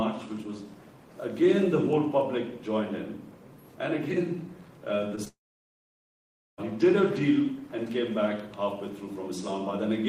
March, which was, again, the whole public joined in. And again, uh, this party did a deal and came back halfway through from Islamabad, and